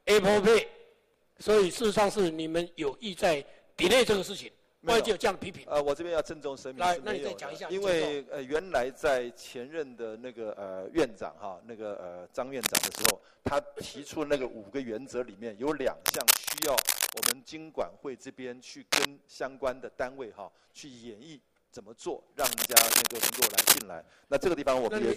Apple Pay，所以事实上是你们有意在 delay 这个事情。外界有这样的批评。呃，我这边要郑重声明，来，那你再讲一下，因为呃，原来在前任的那个呃院长哈，那个呃张院长的时候，他提出那个五个原则里面，有两项需要我们经管会这边去跟相关的单位哈去演绎怎么做，让人家那够能够来进来。那这个地方我别